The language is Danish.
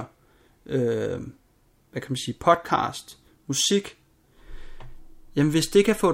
øh, hvad kan man sige, podcast, musik. Jamen hvis det kan få